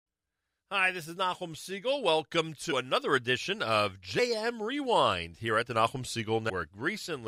Hi, this is Nachum Segal. Welcome to another edition of JM Rewind here at the Nachum Segal Network. Recently,